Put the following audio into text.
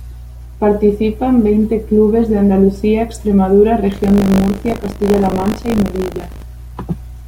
Participan veinte clubes de Andalucía, Extremadura, Región de Murcia, Castilla-La Mancha y Melilla.